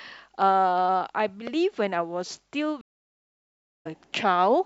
uh I believe when I was still a child